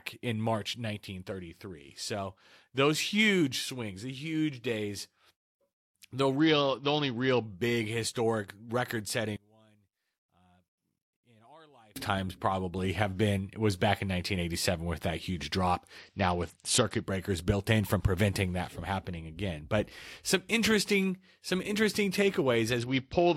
in March 1933. So those huge swings, the huge days. The real, the only real big historic record-setting one uh, in our lifetimes probably have been was back in 1987 with that huge drop now with circuit breakers built in from preventing that from happening again but some interesting some interesting takeaways as we pull